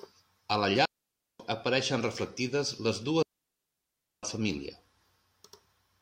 A la llar apareixen reflectides les dues la família.